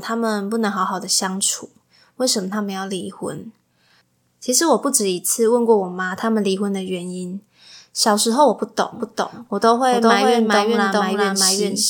他们不能好好的相处？为什么他们要离婚？其实我不止一次问过我妈他们离婚的原因。小时候我不懂，我都会埋怨东啦，埋怨西。